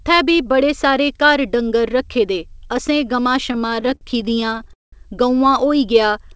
उत्थै बी बड़े सारे घर डंगर रक्खे दे असें गमां शमां रक्खी दियां गौआं होई गेआ